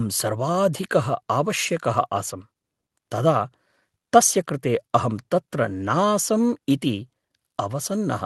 सर्वाधिकः आवश्यकः आसं, तदा तस्य कृते अहं तत्र नासम् इति अवसन्नः